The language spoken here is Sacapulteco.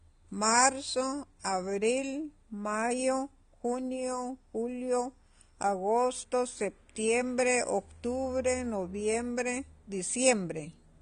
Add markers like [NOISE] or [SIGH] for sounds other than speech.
marzo, abril, mayo, junio, julio, agostos, septiembre, octubre, noviembre, diciembre [NOISE]